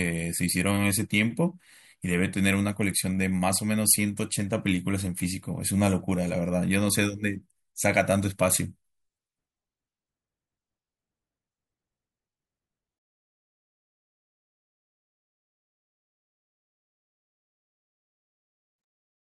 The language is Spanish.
se, se hicieron en ese tiempo y debe tener una colección de más o menos 180 películas en físico. Es una locura, la verdad. Yo no sé dónde saca tanto espacio.